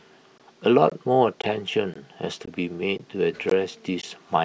A lot more attention has to be made to address this